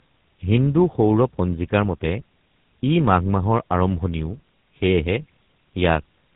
হিন্দু সৌৰ পঞ্জিকাৰ মতে, ই মাঘ মাহৰ আৰম্ভণিও, সেয়েহে ইয়াক